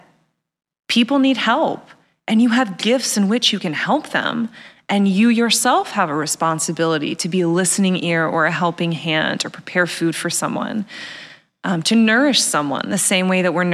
people need help and you have gifts in which you can help them. And you yourself have a responsibility to be a listening ear or a helping hand or prepare food for someone, um, to nourish someone the same way that we're